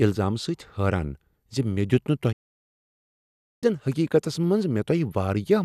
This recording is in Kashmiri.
الزام سۭتۍ حیران زِ مےٚ دِیُت نہٕ تۄہِہ زن حقیقتس منٛز مےٚ تۄہِہ واریاہ